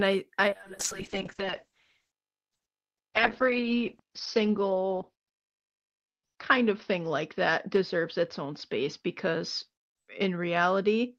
I, I honestly think that every single kind of thing like that deserves its own space because in reality,